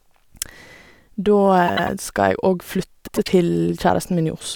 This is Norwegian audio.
Da skal jeg òg flytte til kjæresten min i